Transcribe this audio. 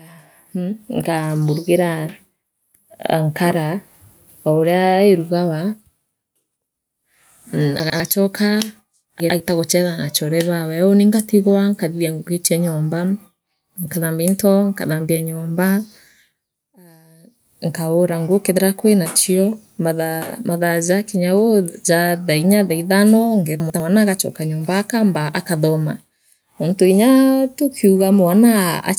Aa n nkamurugiraa aa nkara oo uria irugagwa nn agachooka ageeta guchetha naachore bawe uuni ngatigwa nkwathithia ngugi chia nyomba nkathambia into nkathambia nyomba aa nkaure nguu enthira kwinachio mathaa mathaa jaakinga uu ja thaiinya thaithano ngeeta mwana agachoka nyomba akamba akathoma oontu iirya tukiugaa mwana